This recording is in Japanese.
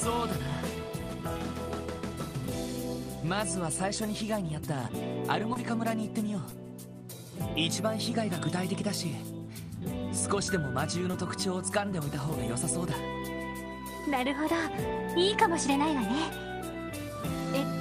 そうだなまずは最初に被害に遭ったアルモリカ村に行ってみよう一番被害が具体的だし少しでも魔獣の特徴をつかんでおいた方が良さそうだなるほどいいかもしれないわねえ